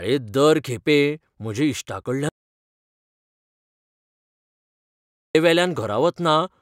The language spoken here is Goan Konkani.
दर खेपे म्हज्या इश्टांकडल्यान दोंगुल्लेवयल्यान घरा वतना